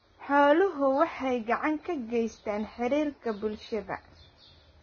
Xooluhu waxay gacan ka geystaan ??xiriirka bulshada.